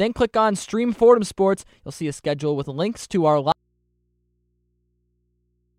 then click on Stream Fordham Sports. You'll see a schedule with links to our live